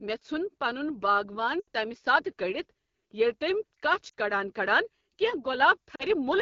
مےٚ ژھن پنن باغوان تمی ساتہٕ کٔڑتھ ییٚلہ تٔمۍ کچھ کڈان کڈان کینٛہہ گۄلابہٕ تھر تہ موٗلہ